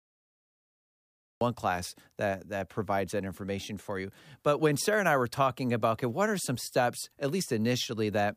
one class that that provides that information for you. But when Sarah and I were talking about, okay, what are some steps, at least initially, that